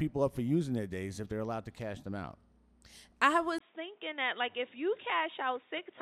people up for using their days if they're allowed to cash them out? I was thinking that like if you cash out sick